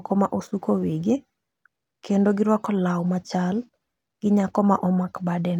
ma osuko wigi kendo girwako law machal gi nyako ma omak bade